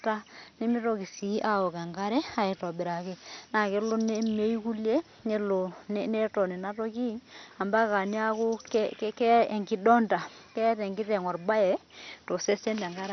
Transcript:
nemeitoki aaok enkare aitobiraki. naa kelo nemeyu kulie, neton ina toki neeku keeta enkiteng' orbae tenkaraki